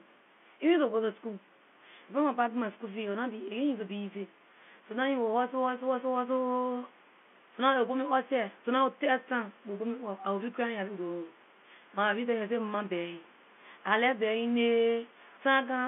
even to go to school before my pa pay my school fees a will na be ain’t used to be easy sometime he will hustle hustle hustle hustle oo sometime ley will put me out she sometime o test time ley will put me out I will be crying I be going home when reach the he will say mama bear it I left bearing ney time come